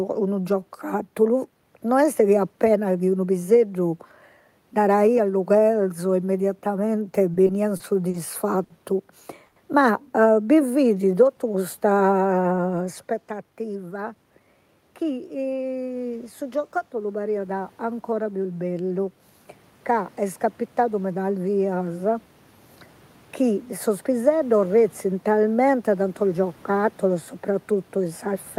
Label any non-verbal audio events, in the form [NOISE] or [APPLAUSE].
[HESITATION] unu gioccattulu, no est chi appena chi unu piseddu naraiat lu cherzo immediatamente beniat suddisfattu, ma [HESITATION] bi fit tota custa aspettativa chi [HESITATION] su gioccattulu pariat ancora pius bellu, ca est capitadu medas bias chi sos piseddos rezzin talmente tantos gioccattulos subrattotu in sas